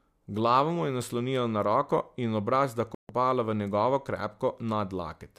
Glavo mu je naslonila na roko in obraz zakopala v njegovo krepko nadlaket.